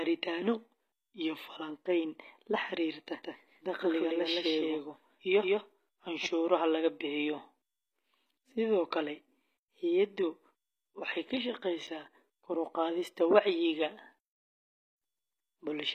baaritaanno iyo falanqeyn la xiriirta dakhliga la sheego iyo canshuuraha laga bixiyo; sidoo kale hay’addu waxay ka shaqeysaa kor u qaadista wacyiga bulshada